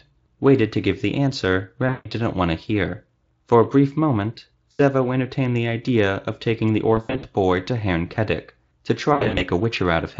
waited to give the answer Remy didn't want to hear. For a brief moment, Zevo entertained the idea of taking the orphaned boy to Haern Caduch to try to make a witcher out of